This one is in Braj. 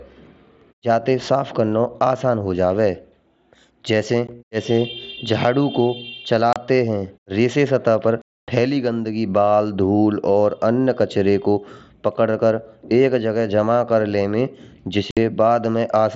जाते साफ करना आसान हो जावे। जैसे झाड़ो को चलते हैं। रीते सतह पर फैली गंदगी बाल, धूल और अन्य कचरे को पकड़ कर एक जगह जमा कर लें। जिसे बाद में